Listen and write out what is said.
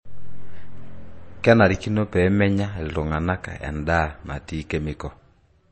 kenarikino peemenya iltung'anak endaa natii kemikol